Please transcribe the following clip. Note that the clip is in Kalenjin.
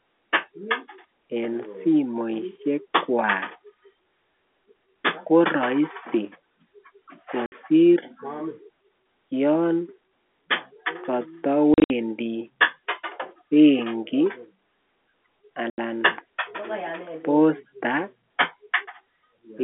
eng simoisiekwak ko roisi kosir yon kotowendi benki anan posta